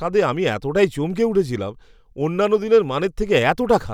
স্বাদে আমি এতটাই চমকে উঠেছিলাম! অন্যান্য দিনের মানের থেকে এতটা খারাপ!